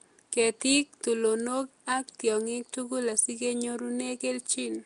ketik tulonok ak tiongik tugul asikenyor unee kelchin